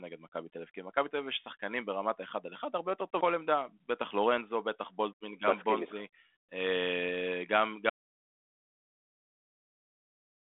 נגד מכבי תל אביב, כי מכבי תל אביב יש שחקנים ברמת האחד על אחד הרבה יותר טוב כל עמדה, בטח לורנזו, בטח בולדווין, גם בונזי. אה, גם, גם